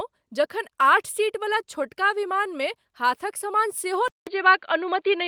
जखन आठ सीट वला छोटका विमानमे हाथक सामान सेहो लऽ जयबाक अनुमति नहि रहैत